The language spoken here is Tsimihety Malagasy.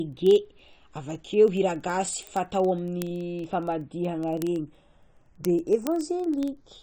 reggea, avakeo hira gasy fatao amy famadihana regny de evangelika.